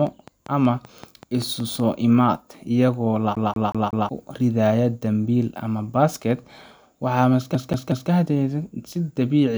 ama isu soo imaatin, iyagoo lacag ku ridaya dambiil ama basket, waxa maskaxdaada si dabiici